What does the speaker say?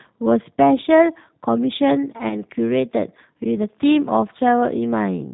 was special commissioned and curated with the theme of travel in mind